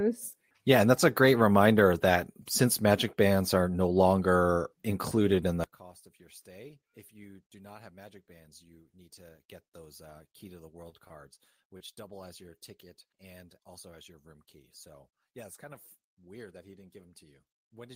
those. Yeah, and that's a great reminder that since magic bands are no longer included in the cost of your stay, if you do not have magic bands, you need to get those uh, key to the world cards, which double as your ticket and also as your room key. So, yeah, it's kind of weird that he didn't give them to you. When did you figure